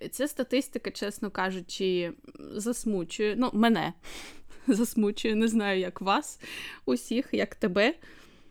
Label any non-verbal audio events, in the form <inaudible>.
ця статистика, чесно кажучи, засмучує. Ну, мене <laughs> засмучує, не знаю, як вас, усіх, як тебе,